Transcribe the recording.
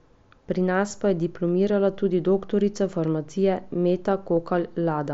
Pri nas pa je diplomirala tudi doktorica farmacije Meta Kokalj Ladan.